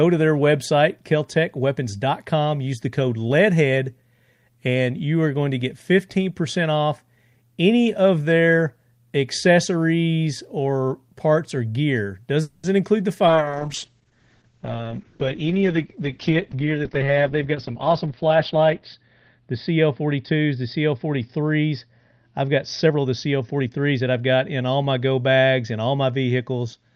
Go to their website, KeltecWeapons.com, use the code LEADHEAD, and you are going to get 15% off any of their accessories or parts or gear. Doesn't include the firearms, um, but any of the, the kit gear that they have. They've got some awesome flashlights, the CL42s, the CL43s. I've got several of the CL43s that I've got in all my go bags and all my vehicles.